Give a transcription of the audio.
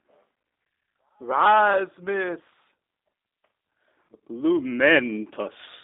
Rasmus! Lumentus.